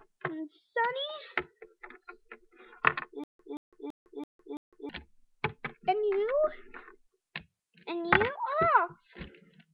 and